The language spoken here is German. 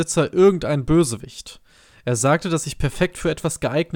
Besitzer irgendein Bösewicht. Er sagte, dass ich perfekt für etwas geeignet